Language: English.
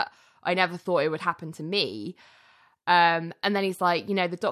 I never thought it would happen to me. Um, and then he's like, you know, the